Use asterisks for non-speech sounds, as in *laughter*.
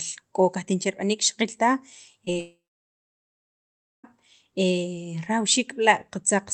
k'o qajtijin che rib'aniik xa qil taj *hesitation* rajawxiik b'la' qatzaq